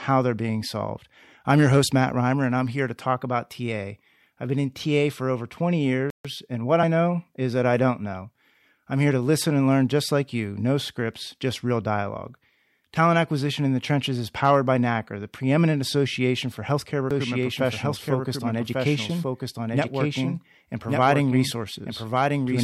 how they're being solved. I'm your host, Matt Rimer, and I'm here to talk about TA. I've been in TA for over 20 years, and what I know is that I don't know. I'm here to listen and learn just like you, no scripts, just real dialogue. Talent acquisition in the trenches is powered by NACR, the preeminent association for healthcare recruitment professionals focused on education, networking, and providing resources to enable